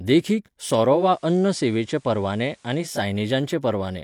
देखीक, सोरो वा अन्न सेवेचे परवाने आनी सायनेजांचे परवाने.